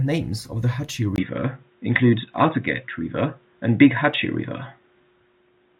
names of the Hatchie River include Arteguet River and Big Hatchie River.